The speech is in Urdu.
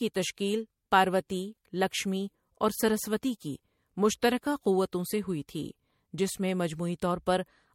کی تشکیل پاروتی، لکشمی اور سرسوتی کی مشترکہ قوتوں سے ہوئی تھی جس میں مجموعی طور پر